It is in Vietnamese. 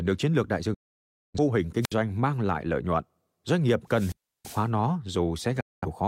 được chiến lược đại dương mô hình kinh doanh mang lại lợi nhuận, doanh nghiệp nó dù sẽ gặp khó